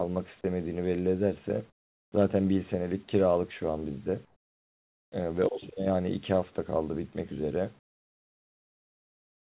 kalmak istemediğini belli ederse. Zaten bir senelik kiralık şu an bizde. E, ve o sene yani iki hafta kaldı bitmek üzere.